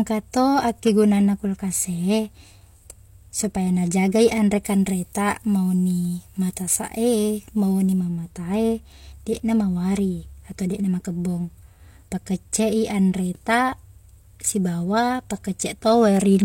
Engkato akkegunanna kulkas e supaya najagai anre-kanreta mauni matasa e mauni mamata e deqna mawari ato deqna makekbong pakecce i anreta sibawa pakecce to wae